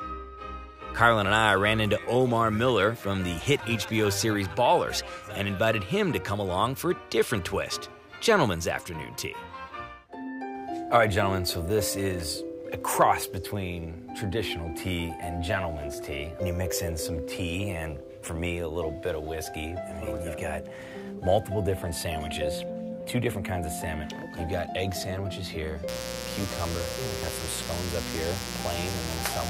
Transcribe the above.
Carlin and I ran into Omar Miller from the hit HBO series Ballers and invited him to come along for a different twist, gentlemen's Afternoon Tea. All right, gentlemen, so this is a cross between traditional tea and gentleman's tea. And you mix in some tea and, for me, a little bit of whiskey. I mean, you've got multiple different sandwiches, two different kinds of salmon. You've got egg sandwiches here, cucumber. Yeah, they've got some scones up here, plain, and then some